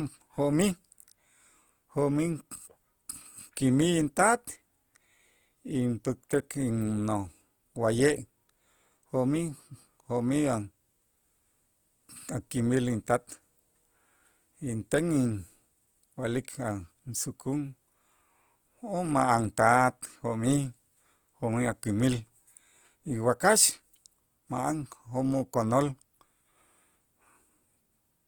jo'mij jo'mij kimij intat inpäktej kin no wa'ye' jo'mij jo'mij a' a' kimil intat inten inwa'lik asukun o ma'an tat jo'mij, jo'mij a kimil y wakax ma'an jo'mo' konol.